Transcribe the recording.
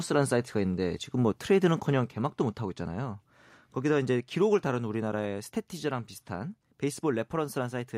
사이트가 있는데 지금 뭐 트레이드는커녕 개막도 못 하고 있잖아요. 거기다 이제 기록을 다룬 우리나라의 스태티즈랑 비슷한 베이스볼 레퍼런스라는